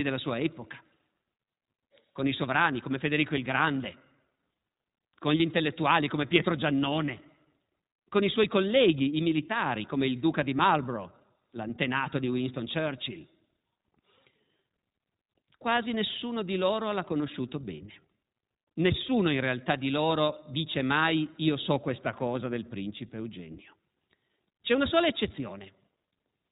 della sua epoca, con i sovrani come Federico il Grande, con gli intellettuali come Pietro Giannone, con i suoi colleghi, i militari come il duca di Marlborough, l'antenato di Winston Churchill, quasi nessuno di loro l'ha conosciuto bene. Nessuno in realtà di loro dice mai io so questa cosa del principe Eugenio. C'è una sola eccezione.